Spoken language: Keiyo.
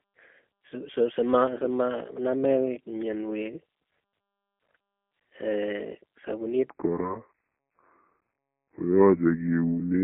sima namech mianwek sapuniit kora sapunit kora koyache keunekei,